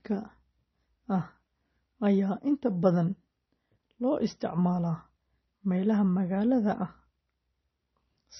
ah ayaa inta badan loo isticmaalaa meelaha magaalada ah